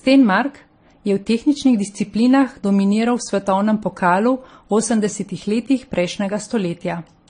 Stenmark je v tehničnih disciplinah dominiral v svetovnem pokalu v osemdesetih letih prejšnjega stoletja.